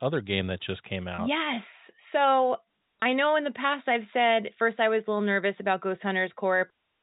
other game that just came out. Yes. So I know in the past I've said first I was a little nervous about Ghost Hunters Corp.